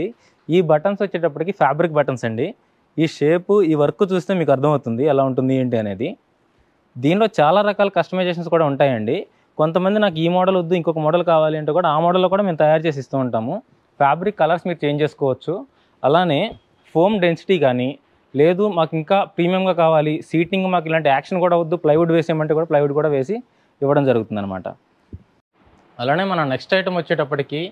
ఈ బటన్స్ వచ్చేటప్పటికి fabric buttons అండి ఈ షేప్ ఈ వర్క్ చూస్తే మీకు అర్థమవుతుంది ఎలా ఉంటుంది ఏంటి అనేది దీనిలో చాలా రకాల కస్టమైజేషన్స్ కూడా ఉంటాయండి కొంతమంది నాకు ఈ మోడల్ వద్దు ఇంకొక మోడల్ కావాలి అంటే కూడా ఆ మోడల్లో కూడా మేము తయారు చేసి ఇస్తూ ఉంటాము ఫ్యాబ్రిక్ కలర్స్ మీరు చేంజ్ చేసుకోవచ్చు అలానే ఫోమ్ డెన్సిటీ కానీ లేదు మాకు ఇంకా ప్రీమియంగా కావాలి సీటింగ్ మాకు ఇలాంటి యాక్షన్ కూడా వద్దు ప్లైవుడ్ వేసేయమంటే కూడా ప్లైవుడ్ కూడా వేసి ఇవ్వడం జరుగుతుంది అనమాట అలానే మన నెక్స్ట్ ఐటమ్ వచ్చేటప్పటికి